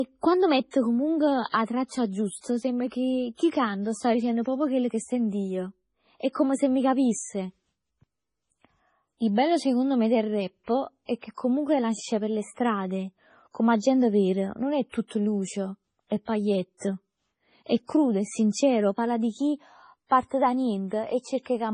quando mett comunque 'a traccia giusta sembra che chi canta sta dicenn proprj chell ca sent ij. È come se mi capisse. Il bello secondo me del rap è che comunque nasce per le strade come 'a gent ver. Nun è tutt luce e pagliett. È crudo e sincero, parla di chi parte da niente e cerc 'e